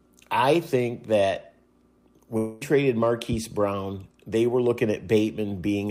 I think that when traded Marquise Brown, they were looking at Bateman being